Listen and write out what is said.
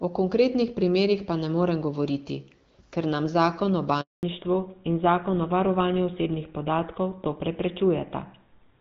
O konkretnih primerih pa ne morem govoriti, ker nam zakon o bančništvu in zakon o varovanju osebnih podatkov to preprečujeta.